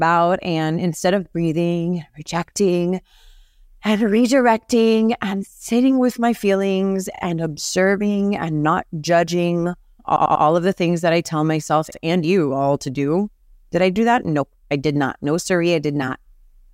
about. And instead of breathing, rejecting, and redirecting and sitting with my feelings and observing and not judging all of the things that I tell myself and you all to do. Did I do that? Nope, I did not. No, sorry, I did not.